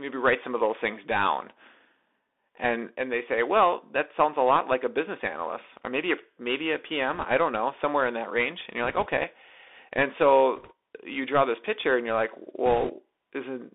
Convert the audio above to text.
maybe write some of those things down? And and they say, well, that sounds a lot like a business analyst, or maybe a, maybe a PM. I don't know, somewhere in that range. And you're like, okay. And so you draw this picture, and you're like, well, isn't